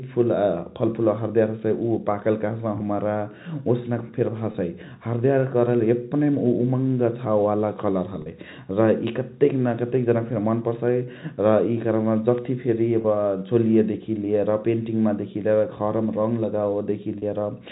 फल्फुलवा हरदेयार हसइ उहे पाकल कह्सहु हमरा ओसनक फेरी हसइ । हरदेयार कलर यपनहिम मा उव उमाङ छवे वाला कलर हलइ । र इ कतेक न कतेक जन क फेरी मान पर्सइ र इकर मा जथी फेरी यब घोलिया देखी लेर र पेन्टिङ मा देखी लेर घरमा रङ लगावे देखी लेर